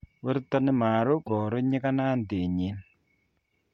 Werto nimeruu kuiporu nyikananti nyin.